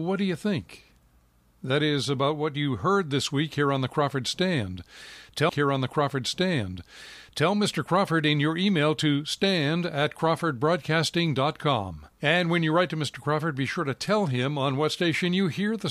do you think? That is about what you heard this week here on the Crawford Stand. Tell Mr. Crawford in your email to stand at crawfordbroadcasting.com. And when you write to Mr. Crawford, be sure to tell him on what station you hear the